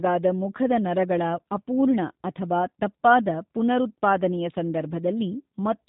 ಮುಖದ ನರಗಳ ಅಪೂರ್ಣ ಅಥವಾ ತಪ್ಪಾದ ಪುನರುತ್ಪಾದನೆಯ ಸಂದರ್ಭದಲ್ಲಿ